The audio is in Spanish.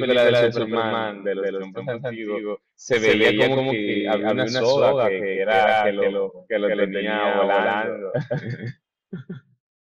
películas de Superman de los tiempos antiguos, se veía como que había una soga que, que era, que lo, que lo tenía volando.